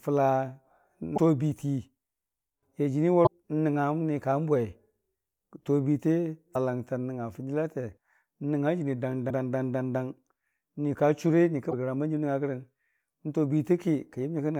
fəla n'nəngnga rə fəla n'nəngnga kʊti rə fəla n'nəngnga liigoriiyu n'nəngnga liigotə wargʊwi rə fəla n'tobiitii yau jənii n'nəngnga ni kang bwe, tobiite n'sa langtang n'nəng nga fingilate n'nəngnga jənii dang dang dang dang nika dure nyəriki bəgrambanjii nəngnga grəng, bən tobiitɨki kən yəm nyərikən